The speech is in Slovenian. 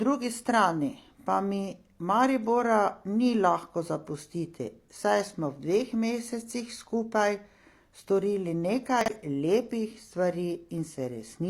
drugi strani pa mi Maribora ni lahko zapustiti, saj smo v dveh mesecih skupaj storili nekaj lepih stvari in se